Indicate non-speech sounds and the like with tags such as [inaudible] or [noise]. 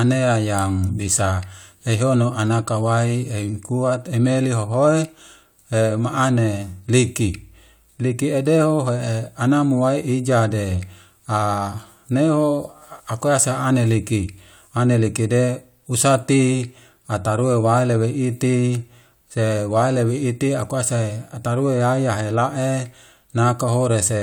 anea yam bisa hehono anaka wai eim kuat emele hohoe maane liki, liki ede hoh [hesitation] anamo wi ijade [hesitation] neho akuese ane liki ane likide usati atarue wile weiti se waile weiti akuese atarue yaya hela'e nakohorese